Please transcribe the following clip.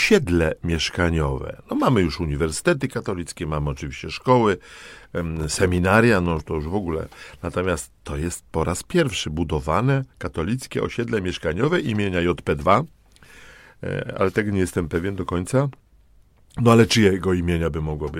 osiedle mieszkaniowe. No, mamy już uniwersytety katolickie, mamy oczywiście szkoły, seminaria, no to już w ogóle. Natomiast to jest po raz pierwszy budowane katolickie osiedle mieszkaniowe imienia JP2, e, ale tego nie jestem pewien do końca. No ale czyjego imienia by mogło